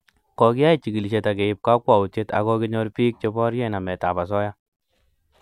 Kokoiyai chigilishet ak keib kakwautiet ak kokinyor piik che borie namet ab asoya